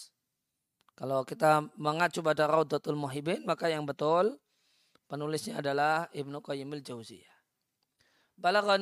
Kalau kita mengacu pada Raudatul Muhibin, maka yang betul penulisnya adalah Ibnu Qayyimil Jauziyah. Balagani